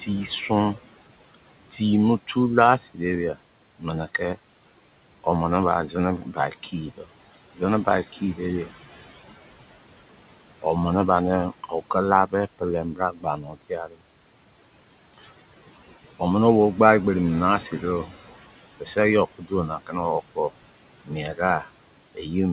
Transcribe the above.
di sum. Di mutu la sin de bia mini ki omini bazini bai ki dọ. Zini bai kide bia, omini baniogula be pele mo bra gba ni ọ dia dọ. Omini wo gba egberibo na na sin doo. Bisi yo ki duo ni akina o kpo mien da eyi